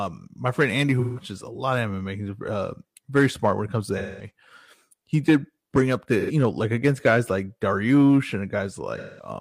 um, my friend Andy, who watches a lot of MMA, he's uh, very smart when it comes to He did bring up the you know like against guys like Dariush and guys like um,